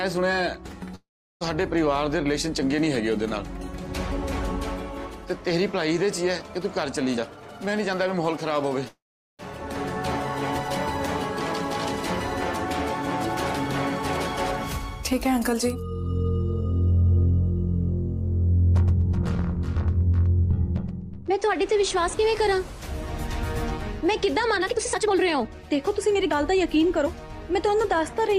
सुने तो परिवार के रिलेशन चंगे नहीं है ते तेरी भलाई ये है कि तू घर चली जा मैं नहीं चाहता भी माहौल खराब होगा ठीक है अंकल जी मैं थोड़ी तो विश्वास किए करा मैं कि मान ला कि सच बोल रहे हो देखो तुम मेरी गल का यकीन करो मैं तो दसता रही